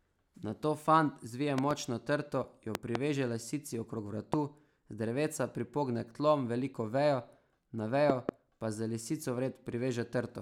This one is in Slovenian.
Nato fant zvije močno trto, jo priveže lisici okrog vratu, z drevesa pripogne k tlom veliko vejo, na vejo pa z lisico vred priveže trto.